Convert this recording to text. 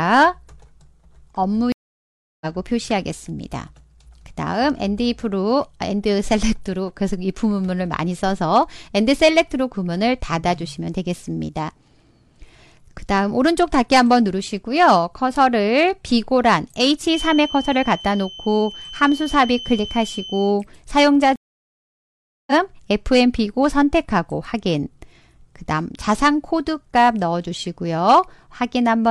업무용이라고 표시하겠습니다. 그 다음 end if로 end select로 계속 if 문문을 많이 써서 end select로 구문을 닫아 주시면 되겠습니다. 그 다음 오른쪽 닫기 한번 누르시고요. 커서를 비고란 H3의 커서를 갖다 놓고 함수 삽입 클릭하시고 사용자 다음 FMP고 선택하고 확인 그 다음 자산 코드 값 넣어주시고요. 확인 한번